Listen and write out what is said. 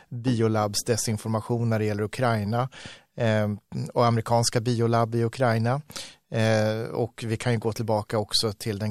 Biolabs desinformation när det gäller Ukraina eh, och amerikanska Biolab i Ukraina. Eh, och vi kan ju gå tillbaka också till den